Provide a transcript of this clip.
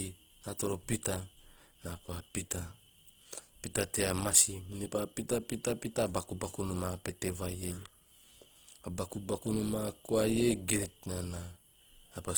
na toro pita." Na pa pita tea masi, na pita pita pita pita bakubaku noma pete vai ei, a bakubaku noma kooi ei gereta ana na pa